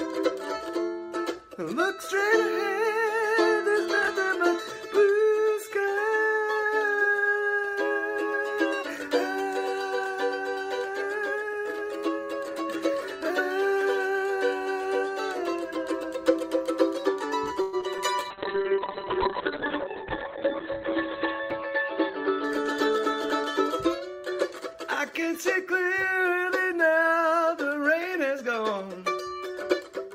quickly